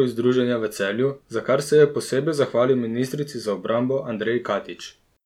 združenja v Celju, za kar se je posebej zahvalil ministrici za obrambo Andreji Katič.